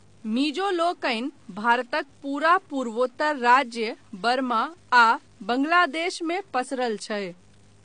मिजो लोकनि भारतक पूरा पूर्वोत्तर राज्य, बर्मा, आ बांग्लादेश मे पसरल छै।